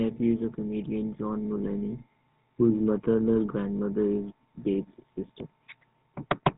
great-nephew is comedian John Mulaney, whose maternal grandmother is Bates' sister.